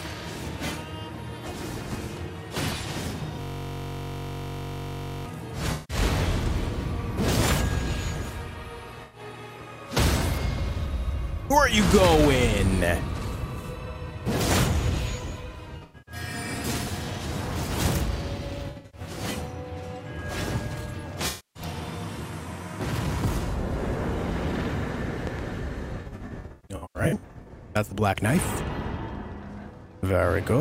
That's the black knife. Very